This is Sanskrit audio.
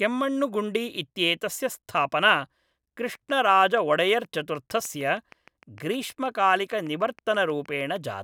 केम्मण्णुगुण्डी इत्येतस्य स्थापना कृष्णराजवोडेयर्चतुर्थस्य ग्रीष्मकालिकनिवर्तनरूपेण